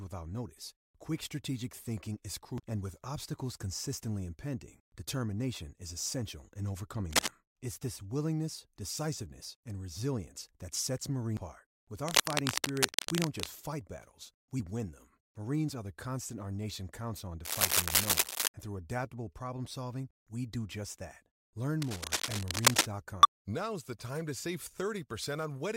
without notice, Quick strategic thinking is crucial, and with obstacles consistently impending, determination is essential in overcoming them. It's this willingness, decisiveness, and resilience that sets Marines apart. With our fighting spirit, we don't just fight battles, we win them. Marines are the constant our nation counts on to fight the unknown, and through adaptable problem solving, we do just that. Learn more at marines.com. Now's the time to save 30% on wedding